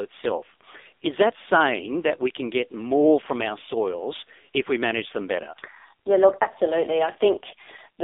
itself. Is that saying that we can get more from our soils if we manage them better? Yeah, look, absolutely. I think the